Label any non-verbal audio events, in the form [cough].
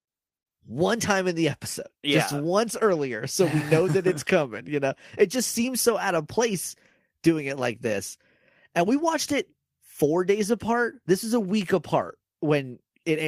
one time in the episode, yeah. just once earlier, so we know that it's [laughs] coming. You know, it just seems so out of place doing it like this. And we watched it four days apart. This is a week apart when it